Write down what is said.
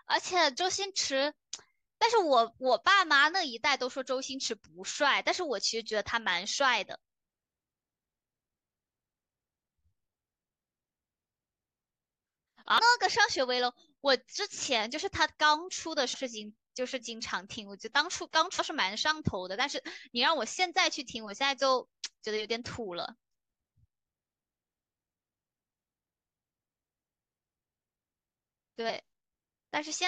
而且周星驰，但是我我爸妈那一代都说周星驰不帅，但是我其实觉得他蛮帅的。啊，那个上学威龙》，我之前就是他刚出的时是经就是经常听，我就当初刚出倒是蛮上头的，但是你让我现在去听，我现在就 觉得有点土了。对，但是现